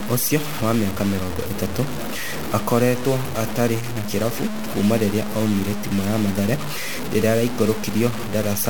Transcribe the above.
ũcio, wa mĩaka mĩrongo ĩtatũ, akoretwo atarĩ na kĩrabu kuma rĩrĩa aumire timu ya Mathare rĩrĩa yaikũrũkirio ndaraca